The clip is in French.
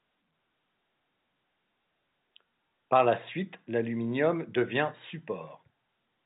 Par la suite, l’aluminium devient support.